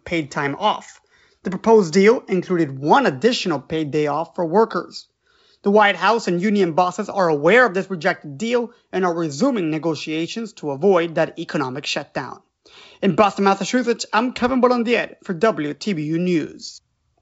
paid time off. The proposed deal included one additional paid day off for workers. The White House and union bosses are aware of this rejected deal and are resuming negotiations to avoid that economic shutdown. In Boston, Massachusetts, I'm Kevin Bolandier for WTBU News.